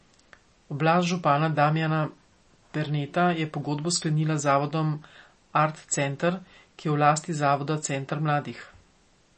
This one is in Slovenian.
Oblast župana Damijana Perneta je pogodbo sklenila z zavodom Art center, ki je v lasti zavoda Center mladih.